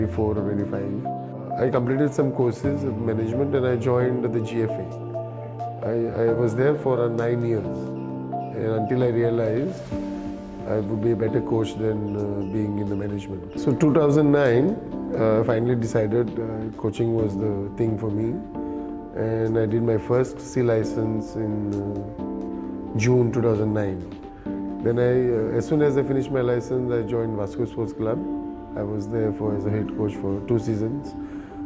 24 or 25. I completed some courses of management and I joined the GFA. I, I was there for uh, nine years and until I realized I would be a better coach than uh, being in the management. So 2009, uh, finally decided uh, coaching was the thing for me and I did my first C license in uh, June 2009. Then I, uh, as soon as I finished my license, I joined Vasco Sports Club. I was there for as a head coach for two seasons.